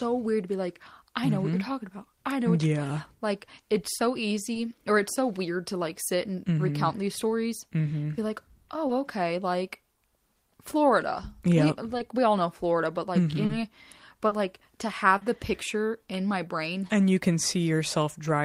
weird to be like, I know mm-hmm. what you're mm-hmm. talking about. I know. What yeah. like it's so easy, or it's so weird to like sit and mm-hmm. recount these stories. Mm-hmm. Be like, oh okay, like Florida. Yeah. like we all know Florida, but like mm-hmm. but like to have the picture in my brain and you can see yourself driving